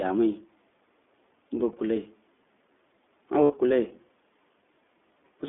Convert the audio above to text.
yaá mai mbam kunni, nma kuh nai bujau